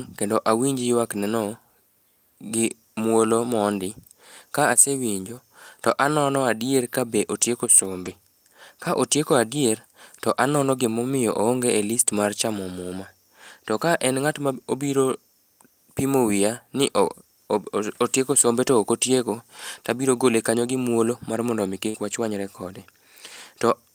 kendo awinj ywakneno, gi muolo mondi, ka asewinjo to anono adier kabe otieko sombe. Ka otieko adier, to anono gimomiyo oonge e list mar chamo muma. To ka en ng'at ma obiro pimo wiya ni otieko sombe to ok otieko, tabiro gole kanyo gi muolo mar mondo omi kik wachwanyre kode. To